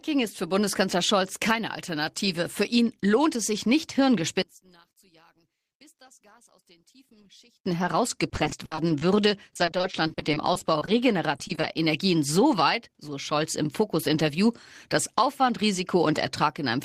Fracking ist für Bundeskanzler Scholz keine Alternative. Für ihn lohnt es sich nicht, Hirngespinsten nachzujagen. Bis das Gas aus den tiefen Schichten herausgepresst werden würde, sei Deutschland mit dem Ausbau regenerativer Energien so weit, so Scholz im Fokus-Interview, dass Aufwand, Risiko und Ertrag in einem